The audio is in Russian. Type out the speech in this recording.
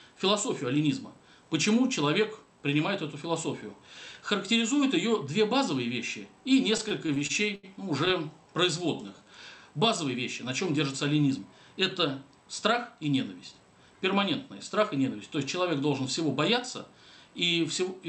философию оленизма. Почему человек принимает эту философию? Характеризует ее две базовые вещи и несколько вещей ну, уже производных. Базовые вещи, на чем держится оленизм, это страх и ненависть. Перманентные страх и ненависть. То есть человек должен всего бояться – и все, и